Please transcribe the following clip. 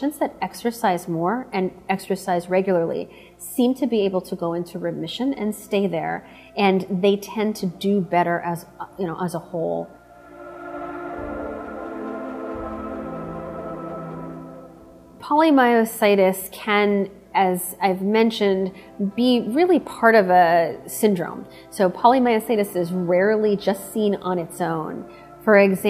that exercise more and exercise regularly seem to be able to go into remission and stay there and they tend to do better as you know as a whole. Polymyositis can as I've mentioned, be really part of a syndrome. So polymyositis is rarely just seen on its own. For